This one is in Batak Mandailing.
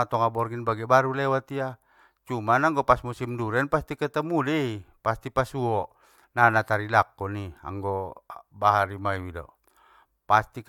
tonga borngin bage baru lewat ia, cuman anggo musiim duren pasti ketemu dei, pasti pasuo!, na ngga tarilakkon i anggo baharimaui do! Pasti